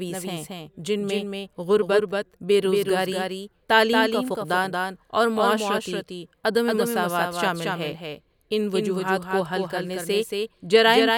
نویس ہیں جِن میں غربت بےروزگاری تعلیم کا فقدان اور معاشرتی عدمِ مساوات شامل ہے اِن وجوہات کو حل کرنے سے جرائم